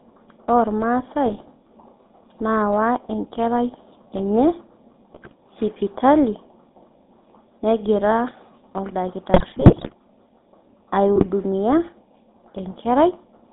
ormaasai nayawa enkerai enye aya sipitali negira aiudumia enkerai